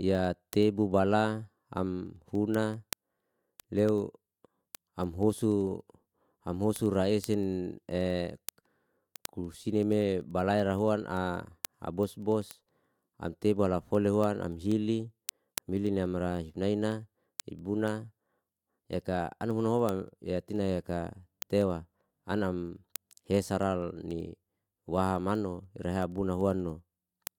ya tebu bala amhuna leo amhosu amhosu raesin kursina me balayar a huan a bos bos amteba lafolen huan amhili mili namra hifnai na hibuna yak yatina yaka tewa anam hesaral ni waha manu rehabuna huwano